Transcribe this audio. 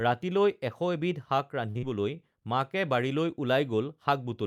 ৰাতিলৈ এশএবিধ শাক ৰান্ধিবলৈ মাকে বাৰীলৈ ওলাই গল শাক